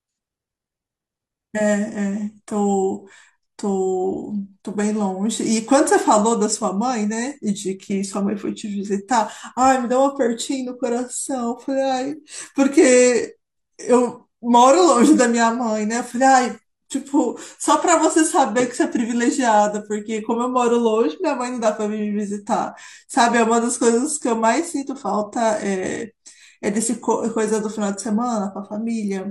Estou Tô, tô bem longe. E quando você falou da sua mãe, né? E de que sua mãe foi te visitar, ai, me deu um apertinho no coração. Falei, ai, porque eu moro longe da minha mãe, né? Falei, ai, tipo, só pra você saber que você é privilegiada, porque como eu moro longe, minha mãe não dá pra vir me visitar. Sabe, é uma das coisas que eu mais sinto falta é, é desse co- coisa do final de semana com a família.